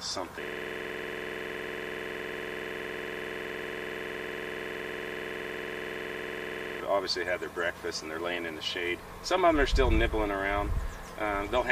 something have obviously had their breakfast and they're laying in the shade. Some of them are still nibbling around. Um, they'll